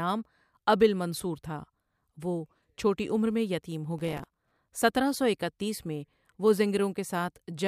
نام ابیلمنصور تھا وہ چھوٹی عمر میں یتیم ہو گیا سترہ سو اکتیس میں وہ زنگروں کے ساتھ